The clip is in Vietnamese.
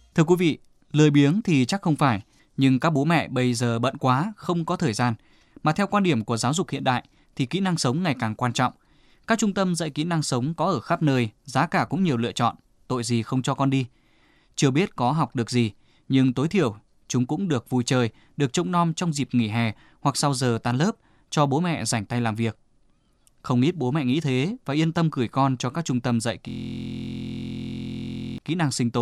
Thưa quý vị, lười biếng thì chắc không phải, nhưng các bố mẹ bây giờ bận quá, không có thời gian. Mà theo quan điểm của giáo dục hiện đại thì kỹ năng sống ngày càng quan trọng. Các trung tâm dạy kỹ năng sống có ở khắp nơi, giá cả cũng nhiều lựa chọn, tội gì không cho con đi. Chưa biết có học được gì, nhưng tối thiểu chúng cũng được vui chơi, được trông nom trong dịp nghỉ hè hoặc sau giờ tan lớp cho bố mẹ rảnh tay làm việc. Không ít bố mẹ nghĩ thế và yên tâm gửi con cho các trung tâm dạy kỹ kỹ năng sinh